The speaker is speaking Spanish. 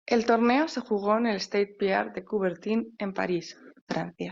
El torneo se jugó en el Stade Pierre de Coubertin en París, Francia.